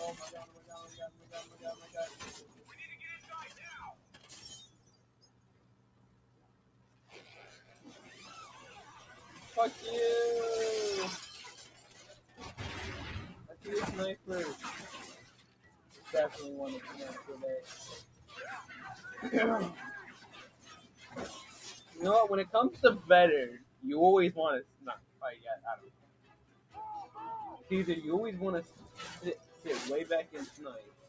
my god, my god, my god. We need to get inside now. Fuck you! I see a sniper. Definitely of to sniper today. You know what, when it comes to better, you always want to snipe. Oh, yeah, I don't know. Either you always want to sit, sit way back and snipe,